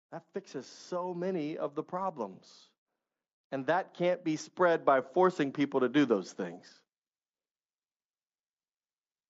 that fixes so many of the problems. And that can't be spread by forcing people to do those things.